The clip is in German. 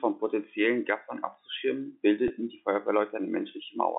von potenziellen Gaffern abzuschirmen, bildeten die Feuerwehrleute eine menschliche Mauer.